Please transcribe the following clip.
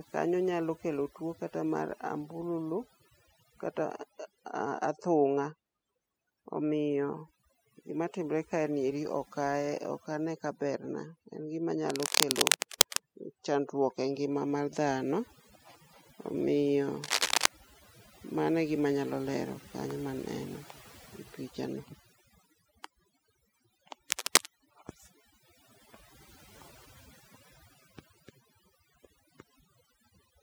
kanyo nyalo kelo tuo kata mar ambululu kata athung'a. Omiyo gima timore ka ni eri ok ahe okane ka berna. En gima nyalo kelo chandruok e ngima ar dhano, omiyo mano e gima anyalo lero kanyo maneno e picha no.